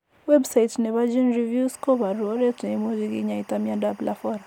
Website nepo GeneReview's koporu oret ne imuche kinyaita miondap Lafora.